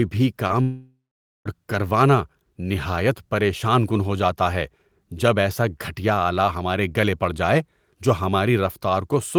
بھی کام کروانا نہایت پریشان کن ہو جاتا ہے جب ایسا گھٹیا آلہ ہمارے گلے پڑ جائے جو ہماری رفتار کو